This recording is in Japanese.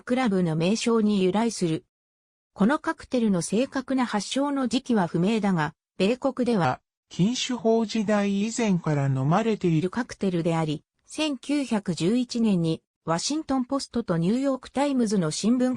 クラブの名称に由来する。このカクテルの正確な発祥の時期は不明だが、米国では禁酒法時代以前から飲まれているカクテルであり、1911年にワシントンポストとニューヨークタイムズの新聞